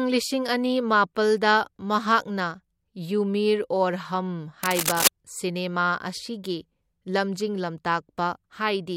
ꯂꯤꯁꯤꯡ ꯑꯅꯤ ꯃꯥꯄꯜꯗ ꯃꯍꯥꯛꯅ ꯌꯨ ꯃꯤ ꯑꯧꯔ ꯍꯝ ꯍꯥꯢꯕ ꯁꯤꯅꯦꯃꯥ ꯑꯁꯤꯒꯤ ꯂꯝꯖꯤꯡ ꯂꯝꯇꯥꯛꯄ ꯍꯥꯢꯗꯤ